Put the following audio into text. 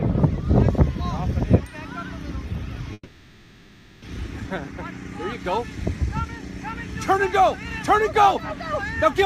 you go. Turn and go. Turn and go. Now give